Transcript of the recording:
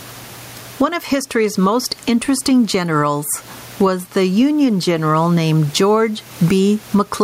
One of history's most interesting generals was the Union general named George B.